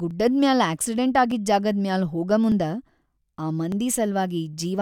ಗುಡ್ಡದ್‌ ಮ್ಯಾಲ್‌ ಆಕ್ಸಿಡೆಂಟ್‌ ಆಗಿದ್‌ ಜಾಗದ್‌ ಮ್ಯಾಲ್ ಹೋಗಮುಂದ ಆ ಮಂದಿ ಸಲ್ವಾಗಿ ಜೀವ